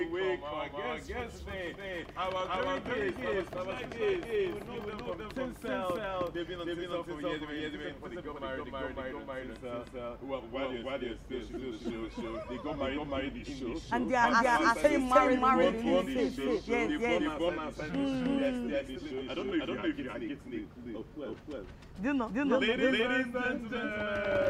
welcome our guests for today our very guests our special guests you will know them from Tinsel they've been on Tinsel for years they were in Tinsel before they got married they got married on Tinsel Well, while they're, they're still shooting the show, they got married in the show. And they are assisting the married in, born the, in the show. Yes. they born outside the show. Mm. They are still in the show. I don't know if you are getting a clue of who do you know? Do you Ladies know? and gentlemen,